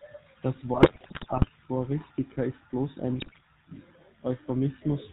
Das Wort Aphoristiker ist bloß ein Euphemismus